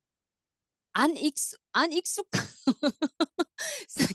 안 익숙 안 익숙